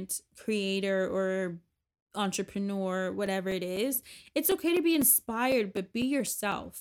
creator or entrepreneur, whatever it is, it's okay to be inspired, but be yourself.